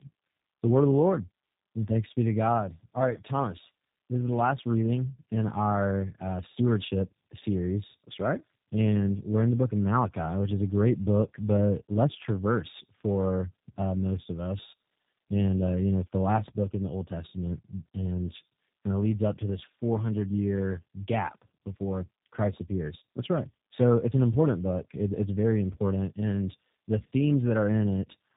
The word of the Lord. And thanks be to God. All right, Thomas, this is the last reading in our uh, stewardship series. That's right. And we're in the book of Malachi, which is a great book, but less traverse for uh, most of us. And, uh, you know, it's the last book in the Old Testament and kind of leads up to this 400 year gap before Christ appears. That's right. So it's an important book. It, it's very important, and the themes that are in it